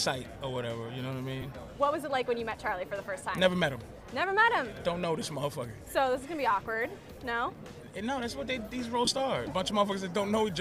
insight or whatever, you know what I mean? What was it like when you met Charlie for the first time? Never met him. Never met him. Don't know this motherfucker. So this is gonna be awkward, no? And eh, no, that's what they, these roasts are. A bunch of motherfuckers that don't know each